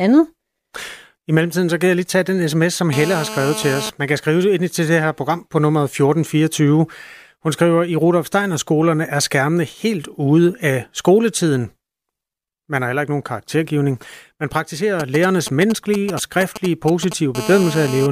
andet. I mellemtiden så kan jeg lige tage den sms, som Helle har skrevet til os. Man kan skrive ind til det her program på nummer 1424. Hun skriver, i Rudolf Steiner skolerne er skærmene helt ude af skoletiden. Man har heller ikke nogen karaktergivning. Man praktiserer lærernes menneskelige og skriftlige positive bedømmelse af